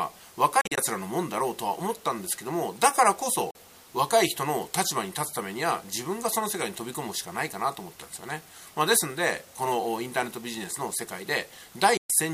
は若いやつらのもんだろうとは思ったんですけどもだからこそ若い人の立場に立つためには自分がその世界に飛び込むしかないかなと思ったんですよね、まあ、ですんでこのインターネットビジネスの世界で第線